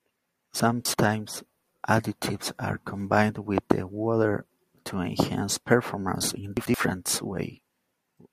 Sometimes additives are combined with the water to enhance performance in different ways.